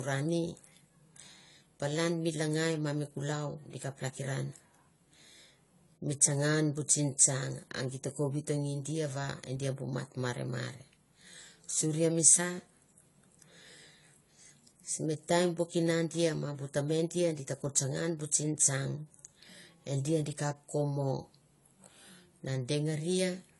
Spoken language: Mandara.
ra ni, palan mi langai ma mi kulau di kap hakiran mi tsanga ian bu tsintsang, a di te ko vitongia di va e dia bu mat di ta ko tsanga ian bu tsintsang e dia di kap ko mo na dengaria